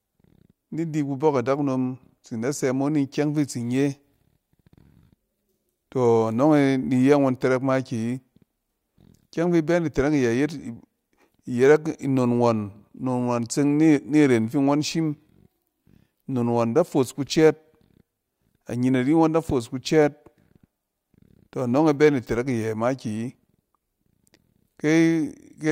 ni di kubↄk adakunom tsin da sɛ mo ni ikyɛng fi tsin nye. Tↄ, anↄng ẻ ni iyɛ ngↄn tɛrɛk makiyi. Ikyɛng fi bɛ ni tɛrɛk iyɛ yet, iyɛreɛk nnon ngↄn, nnon ngↄn da foos kucɛɛt, annyinari ngↄn da foos kucɛɛt, annyinari ngↄn ẻ bɛ ni tɛrɛk iyɛ makiyi. Ke-ke-ke